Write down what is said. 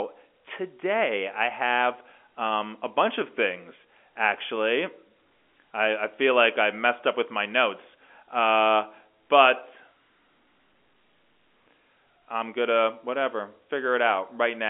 today? I have um, a bunch of things, actually. I, I, feel like I messed up with my notes, uh, but I'm gonna, whatever, figure it out right